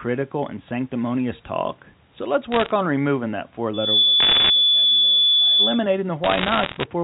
hypocritical and sanctimonious talk? So let's work on removing that four letter word from our vocabulary by eliminating the why nots before